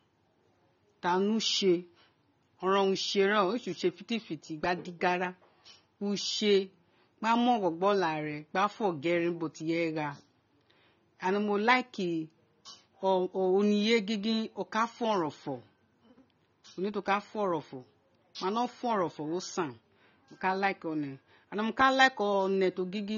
ti aghan nẹ usé oronron use re o, éè sé use fiti fiti gba di gara usé gba mu ogho gbe oláàre gba fo gere ni ubo ti ireye gha and mo like oniye gingin o ka fo oronfo o ma no fo oronfọ o san mo ka like one and mo ka like o ne to girojin